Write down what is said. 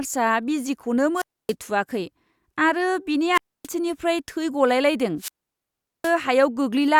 नार्सआ बिजिखौनो थुवाखै आरो बिनि आखान्थिनिफ्राय थै गलायलायदों हायाव